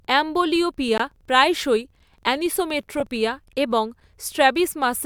amblyopia প্রায়শই anisometropia এবং স্ট্রাবিসমাসের